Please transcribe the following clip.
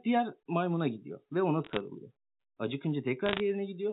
diğer maymuna gidiyor ve ona sarılıyor. Acıkınca tekrar diğerine gidiyor